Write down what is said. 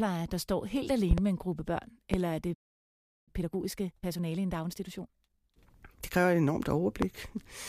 der står helt alene med en gruppe børn, eller er det pædagogiske personale i en daginstitution? det kræver et enormt overblik.